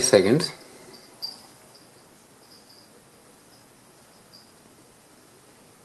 seconds